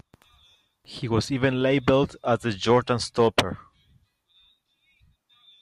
He was even labeled as the Jordan stopper.